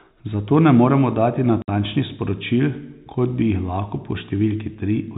Zato ne moremo dati natančnih sporočil, kot bi jih lahko po številki tri